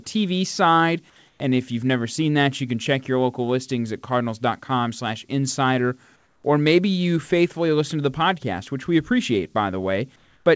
TV side, and if you've never seen that, you can check your local listings at cardinals.com slash insider, or maybe you faithfully listen to the podcast, which we appreciate, by the way. But